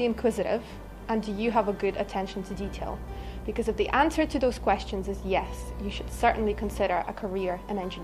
inquisitive? And do you have a good attention to detail? Because if the answer to those questions is yes, you should certainly consider a career in engineering.